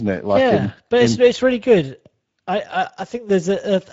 it? Like, yeah, in, but it's, in... it's really good. I, I, I think there's a, a, I